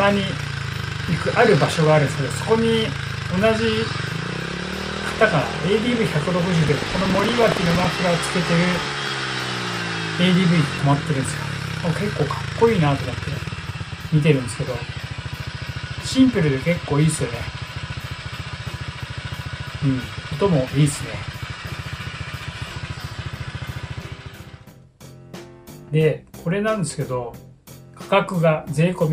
まに行くある場所があるんですけどそこに同じ方から ADV160 でこの森脇のマフラーをつけてる ADV 止まってるんですよ結構かっこいいなと思って見てるんですけどシンプルで結構いいっすよねうんともいいですねでこれなんですけど価格が税込み